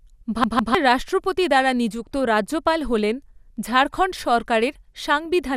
রাষ্ট্রপতি দ্বারা নিযুক্ত রাজ্যপাল হলেন ঝাড়খণ্ড সরকারের সাংবিধানিক